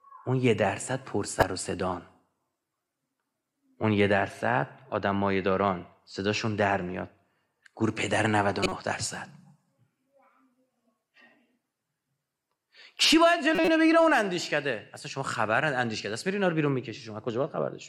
اون یه درصد پر سر و صدان اون یه درصد آدم مایه داران صداشون در میاد گور پدر 99 درصد کی باید جلوی اینو بگیره اون اندیش کده اصلا شما خبر اندیش کده اصلا میری اینا رو بیرون میکشی شما کجا باید خبر داشت